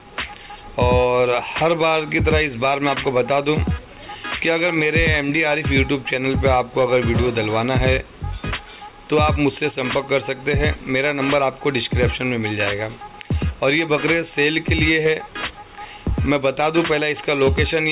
साथ और हर बार की तरह इस बार मैं आपको बता दूँ कि अगर मेरे M D Arif YouTube channel पर आपको अगर वीडियो डलवाना है तो आप मुझसे संपर्क कर सकते हैं मेरा नंबर आपको डिस्क्रिप्शन में मिल जाएगा और ये बकरे सेल के लिए है मैं बता दूं पहला इसका लोकेशन